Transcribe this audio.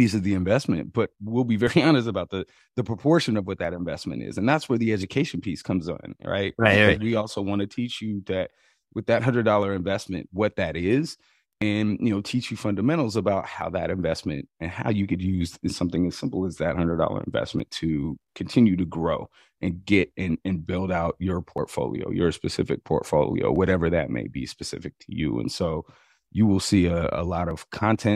piece of the investment but we'll be very honest about the the proportion of what that investment is and that's where the education piece comes in right right, right. we also want to teach you that with that hundred dollar investment what that is and you know teach you fundamentals about how that investment and how you could use something as simple as that hundred dollar investment to continue to grow and get and, and build out your portfolio your specific portfolio whatever that may be specific to you and so you will see a, a lot of content